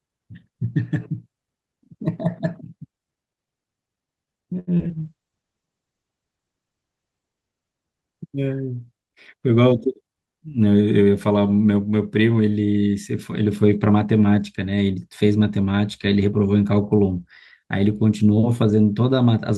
É, é. Foi Igual, eu, eu ia falar, meu, meu primo, ele, se foi- ele foi para matemática, né? Ele fez matemática, ele reprovou em cálculo um Aí ele continuou fazendo todas as